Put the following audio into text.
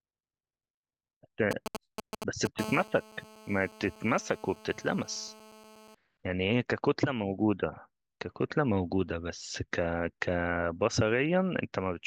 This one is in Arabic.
بس بتتمسك ما بتتمسك وبتتلمس يعني هي ككتلة موجودة ككتلة موجودة بس ك... كبصريا انت ما